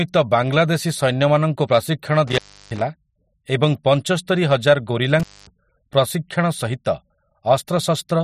ବାଂଲାଦେଶୀ ସୈନ୍ୟମାନଙ୍କୁ ପ୍ରଶିକ୍ଷଣ ଏବଂ ପଞ୍ଚସ୍ତରୀ ହଜାର ଗୋରିଲାଙ୍କୁ ପ୍ରଶିକ୍ଷଣ ସହିତ ଅସ୍ତ୍ରଶସ୍ତ୍ର